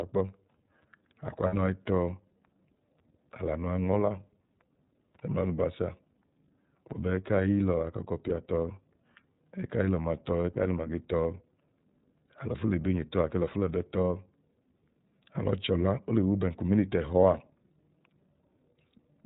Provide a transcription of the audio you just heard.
kpọ, akwanọ ai tọọ, alanọa nmọla mẹml'alubasa gbọbu ẹẹkai lọọ akọkọ pia tọọ ẹẹkai l'ọma tọọ ẹẹkai l'umagi, alọfu l'ebenyi tọọ alọfu lẹbẹ tọọ, alọ chọla ole wu bẹẹn k'uminiti ẹhọa